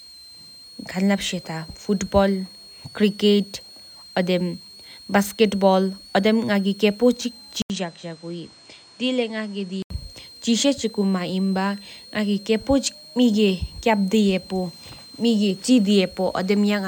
ཝ་ལུ་འར་ན་ར་ང་གི་ངའ་གཡོའ་གསུག་པ་ག་ཁ་དང་ང་གི་ང་གིས་གཡོ་སེན་མེ་གཡོ།